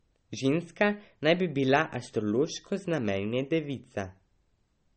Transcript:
Ženska naj bi bila astrološko znamenje devica.